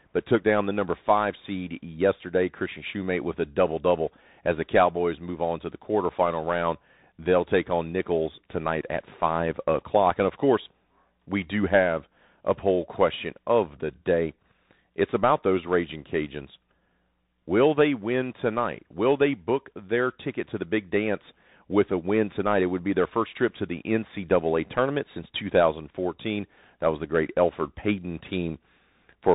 but took down the number five seed yesterday. Christian Shumate with a double double as the Cowboys move on to the quarterfinal round. They'll take on Nicholls tonight at 5 o'clock. And of course, we do have a poll question of the day. It's about those Raging Cajuns. Will they win tonight? Will they book their ticket to the big dance with a win tonight? It would be their first trip to the NCAA tournament since 2014. That was the great Elfrid Payton team for